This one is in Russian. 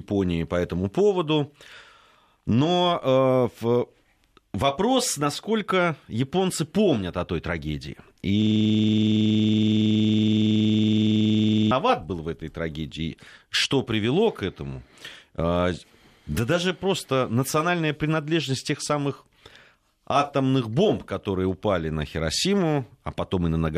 Японии по этому поводу. Но вопрос, насколько японцы помнят о той трагедии. И виноват был в этой трагедии, что привело к этому. А, да даже просто национальная принадлежность тех самых атомных бомб, которые упали на Хиросиму, а потом и на